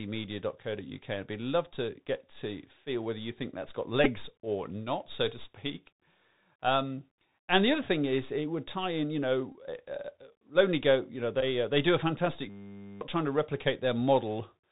trevorleemedia.co.uk. I'd be love to get to feel whether you think that's got legs or not, so to speak. Um, and the other thing is, it would tie in, you know, uh, uh Lonely Goat. You know, they uh, they do a fantastic not trying to replicate their model